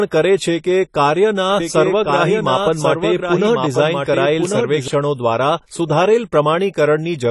કરે છે કે કાર્યના સર્વગ્રાહી માપન માટે પુનઃડિઝાઇન કરાયેલ સર્વેક્ષણો દ્વારા સુધારેલ પ્રમાણીકરણની